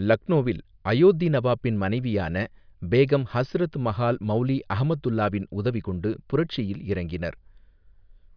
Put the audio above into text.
லக்னோவில் அயோத்தி நவாப்பின் மனைவியான பேகம் ஹஸ்ரத் மஹால் மௌலி அஹமத்துல்லாவின் உதவி கொண்டு புரட்சியில் இறங்கினர்.